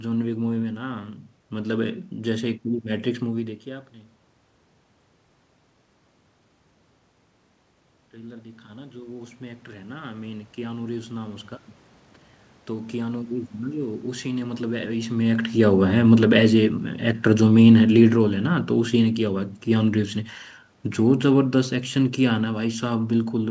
John Wick movie में ना मतलब जैसे एक मैट्रिक्स मूवी देखी है आपने ट्रेलर देखा ना जो वो उसमें एक्टर है ना मेन कियानू रीव्स नाम उसका तो कियानो रीव्स ना जो उसी ने मतलब ए- इसमें एक्ट किया हुआ है मतलब एज ए एक्टर जो मेन है लीड रोल है ना तो उसी ने किया हुआ है कियानो रीव्स ने जो जबरदस्त एक्शन किया है ना भाई साहब बिल्कुल